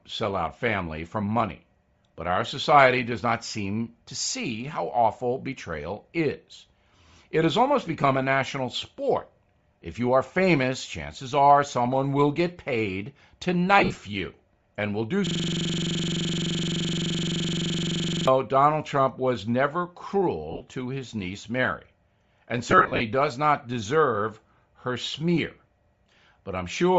sell out family for money, but our society does not seem to see how awful betrayal is. It has almost become a national sport. If you are famous, chances are someone will get paid to knife you and will do know, Donald Trump was never cruel to his niece Mary and certainly does not deserve her smear. But I'm